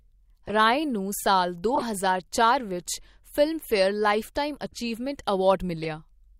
ਰਾਏ ਨੂੰ ਸਾਲ ਦੋ ਹਜ਼ਾਰ ਚਾਰ ਵਿੱਚ, ਫਿਲਮਫੇਅਰ ਲਾਈਫਟਾਈਮ ਅਚੀਵਮੈਂਟ ਅਵਾਰਡ ਮਿਲਿਆ।